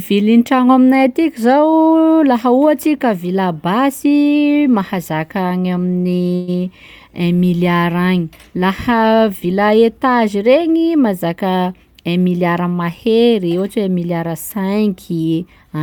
vilin-tragno aminay atiky zao, laha ohatsy ka villa basy, mahazaka agny amin'ny un milliard agny, laha villa etage regny mahazaka un milliard mahery, ohatsy hoe un milliard cinqy